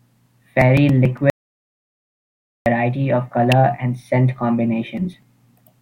Fairy liquid variety of colour and scent combinations.